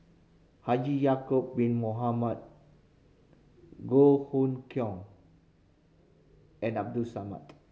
Haji Ya'acob Bin Mohamed Goh Hood Keng and Abdul Samad